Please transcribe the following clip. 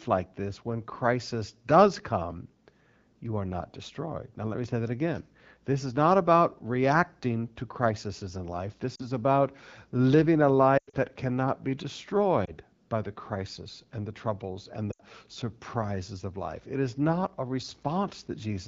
like this, when crisis does come, you are not destroyed. Now, let me say that again. This is not about reacting to crises in life. This is about living a life that cannot be destroyed by the crisis and the troubles and surprises of life. It is not a response that Jesus